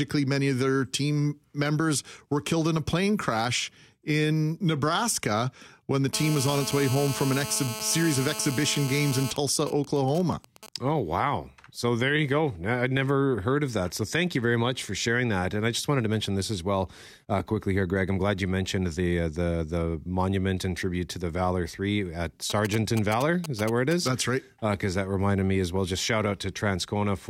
many of their team members were killed in a plane crash in Nebraska when the team was on its way home from a ex- series of exhibition games in Tulsa, Oklahoma. Oh, wow. So there you go. I'd never heard of that. So thank you very much for sharing that. And I just wanted to mention this as well uh, quickly here, Greg. I'm glad you mentioned the uh, the the monument and tribute to the Valor Three at Sargent and Valor. Is that where it is? That's right. Because uh, that reminded me as well. Just shout out to Transcona for